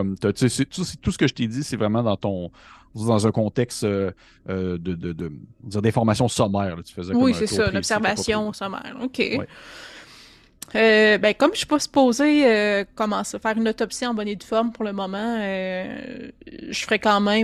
comme. Tout, tout ce que je t'ai dit, c'est vraiment dans ton dans un contexte euh, euh, de, d'informations sommaires. tu faisais oui, c'est ça, observation sommaire. OK. Euh, ben, comme je ne suis pas supposée commencer faire une autopsie en bonne et due forme pour le moment, je ferai quand même